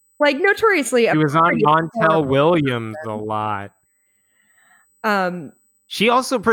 like notoriously. She was on Montel Williams a lot. Um, she also